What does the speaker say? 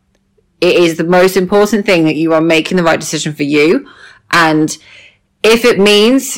it is the most important thing that you are making the right decision for you and if it means